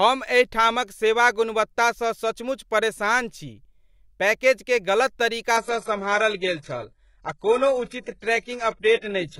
हम एहिठामक सेवा गुणवत्तासँ सचमुच परेशान छी। पैकेजकेँ गलत तरीकासँ सम्हारल गेल छल आ कोनो उचित ट्रैकिंग अपडेट नहि